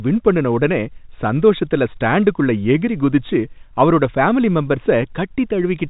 Win பண்ணுன ஒடனே சந்தோஷத்துல ஸ்டாண்டுகுள்ள எகிறி குதிச்சு அவரோட ஃபாமிலி மெம்பர்ஸ்ஸ கட்டி தழுவிகிட்டாரு.